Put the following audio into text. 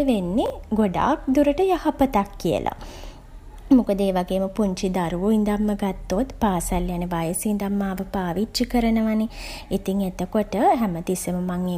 වෙන්නේ ගොඩාක් දුරට යහපතක් කියලා. මොකද ඒ වගේම පුංචි දරුවෝ ඉදන්ම ගත්තොත් පාසල් යන වයසේ ඉදන් මාව පාවිච්චි කරනවනේ. ඉතින් එතකොට හැම තිස්සෙම